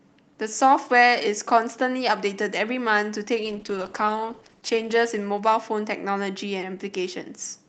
the software is constantly updated every month to take into account changes in mobile phone technology and applications